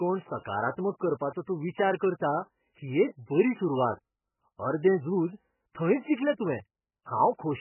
सकारात्मक करपाचो तूं विचार करता ही एक बरी सुरवात. अर्दें झूज थंयच जिखलें तुवें, हांव खोशी.